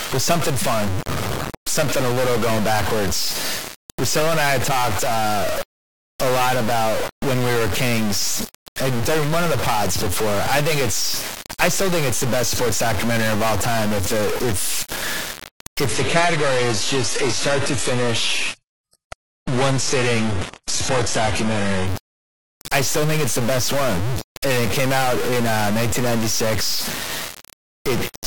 with something fun, something a little going backwards. Russell and I talked uh a lot about when we were kings and during one of the pods before. I think it's I still think it's the best sports documentary of all time. If the if if the category is just a start to finish, one sitting, sports documentary. I still think it's the best one. And it came out in uh, 1996. It